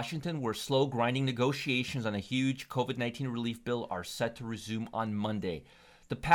Washington, where slow grinding negotiations on a huge COVID 19 relief bill are set to resume on Monday. The